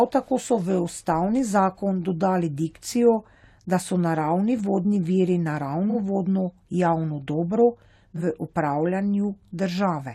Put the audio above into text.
tako so v ustavni zakon dodali dikcijo, da so naravni vodni viri naravno vodno javno dobro v upravljanju države.